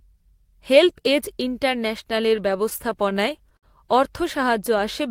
HelpAge ইন্টারন্যাশনালের ব্যবস্থাপনায় অর্থসাহায্য আসে